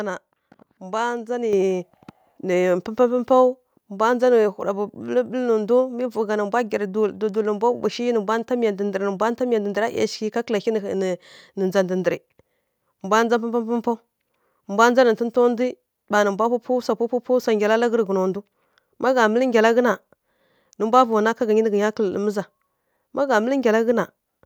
na, mbwa ndza nǝ nǝ mpǝ mpá mpǝ mpáw, mbwa ndza nǝ hura ɓǝɓǝlǝ nǝ ndu, mi vǝw gha na nǝ mbwa gyara dul dǝduli nǝ mbwa bushi nǝ mbwa ntǝ nta miya ndǝ ndǝrǝ, nǝ mbwa ntǝ nta miya ndǝ ndǝra ˈyashighǝ ká kǝla hyi nǝ ndza ndǝ ndǝrǝ. Mbwa ndza mpǝ mpá mpǝ mpaw, mbwa ndza nǝ ntǝ nta ndwi ɓa nǝ mbwa pu pwi swa pu pwi swa nggyalalaghǝ tǝghǝna ndǝw. Má gha mǝlǝ nggyalaghǝ na, rǝ mbwa va nwa ghǝnyi nǝ ya kǝlǝ lǝ miza, má gha mǝlǝ nggalaghǝ na,